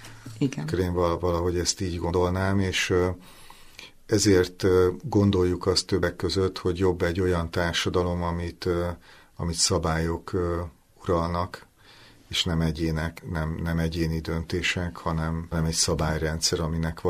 Igen. akkor én valahogy ezt így gondolnám, és ezért gondoljuk azt többek között, hogy jobb egy olyan társadalom, amit, amit szabályok uralnak, és nem egyének, nem, nem egyéni döntések, hanem, hanem egy szabályrendszer, aminek